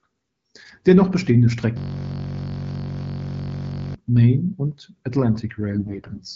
Der noch bestehende Streckenabschnitt Maine and Atlantic Railway benutzt.